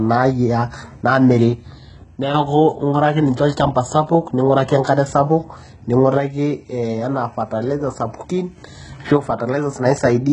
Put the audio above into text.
naamiri. Niaku ing`uraki ninche olchmpa sapuk ning`uraki enkare sapuk, ning`uraki ee enaa fertilizer sapukin ashu fertilizer naisaidia